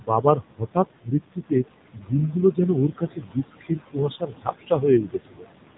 বাবার হঠাৎ মৃত্যুতে দিনগুলো যেন ওর কাছে দুঃখের কুয়াশায় ঝাপসা হয়ে উঠেছিল।